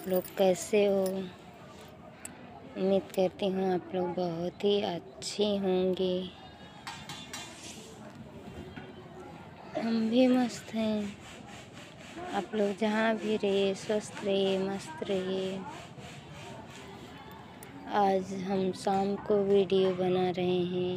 लोग कैसे हो उम्मीद करती हूँ आप लोग बहुत ही अच्छे होंगे हम भी मस्त हैं आप लोग जहाँ भी रहिए स्वस्थ रहिए मस्त रहिए आज हम शाम को वीडियो बना रहे हैं